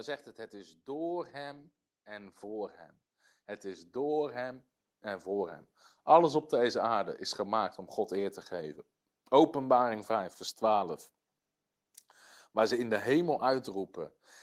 zegt het, het is door hem en voor hem. Het is door hem en voor hem. Alles op deze aarde is gemaakt om God eer te geven. Openbaring 5, vers 12. Waar ze in de hemel uitroepen: